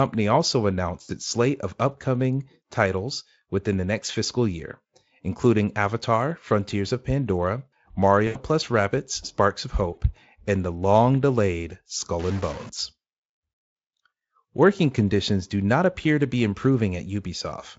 company also announced its slate of upcoming titles within the next fiscal year, including Avatar, Frontiers of Pandora, Mario plus Rabbids, Sparks of Hope, and the long delayed Skull and Bones working conditions do not appear to be improving at Ubisoft.